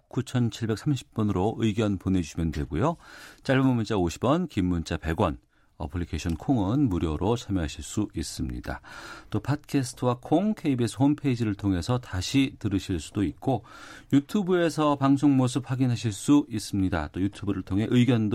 9730번으로 의견 보내주시면 되고요. 짧은 문자 50원, 긴 문자 100원, 어플리케이션 콩은 무료로 참여하실 수 있습니다. 또 팟캐스트와 콩 KBS 홈페이지를 통해서 다시 들으실 수도 있고 유튜브에서 방송 모습 확인하실 수 있습니다. 또 유튜브를 통해 의견도